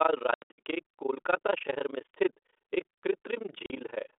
राज्य के कोलकाता शहर में स्थित एक कृत्रिम झील है।